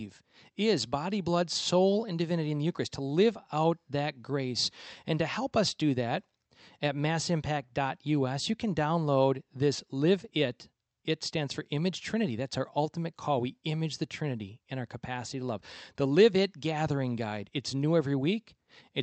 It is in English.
is body, blood, soul, and divinity in the Eucharist, to live out that grace. And to help us do that, at massimpact.us, you can download this Live It it stands for Image Trinity. That's our ultimate call. We image the Trinity in our capacity to love. The Live It Gathering Guide. It's new every week. It's